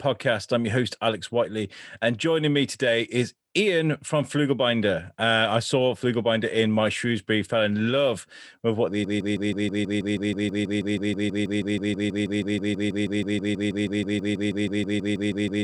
podcast. I'm your host, Alex Whiteley, and joining me today is Ian from Flooglebinder. Uh, I saw Flooglebinder in my Shrewsbury, fell in love with what these from